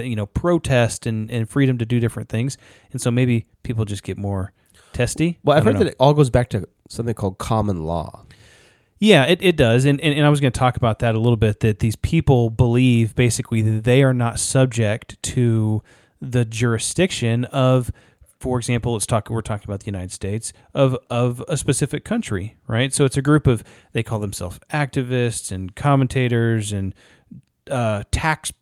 that you know protest and, and freedom to do different things and so maybe people just get more testy well i've heard know. that it all goes back to something called common law yeah it, it does and, and, and i was going to talk about that a little bit that these people believe basically that they are not subject to the jurisdiction of for example, let's talk. We're talking about the United States of of a specific country, right? So it's a group of they call themselves activists and commentators and uh, tax